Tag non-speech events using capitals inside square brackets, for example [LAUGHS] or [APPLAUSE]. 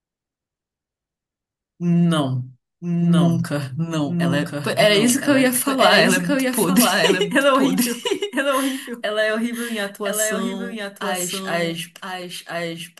Não, nunca, não. Ela é... Era isso que eu ia falar. Ela é muito podre. [LAUGHS] Ela é horrível. Ela é horrível em atuação, as, as...